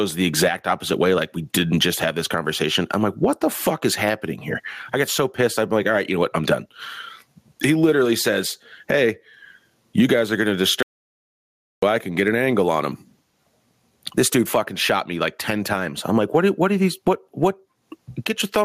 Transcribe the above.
goes the exact opposite way like we didn't just have this conversation i'm like what the fuck is happening here i get so pissed i'm like all right you know what i'm done he literally says hey you guys are going to distract i can get an angle on him this dude fucking shot me like 10 times i'm like what are, what are these what what get your thumbs